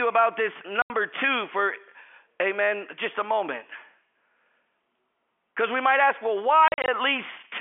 you about this number two for, amen, just a moment. Because we might ask, well, why at least